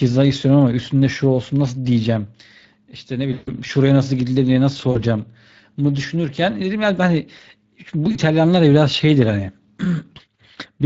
pizza istiyorum ama üstünde şu olsun nasıl diyeceğim? İşte ne bileyim şuraya nasıl gidilir diye nasıl soracağım mı düşünürken dedim ya ben hani bu İtalyanlar da biraz şeydir hani bir